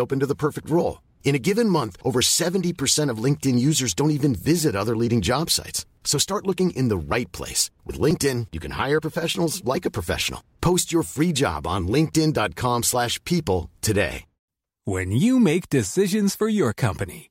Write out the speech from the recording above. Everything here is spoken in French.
open to the perfect role. In a given month, over 70% of LinkedIn users don't even visit other leading job sites. So start looking in the right place. With LinkedIn, you can hire professionals like a professional. Post your free job on linkedin.com slash people today. When you make decisions for your company,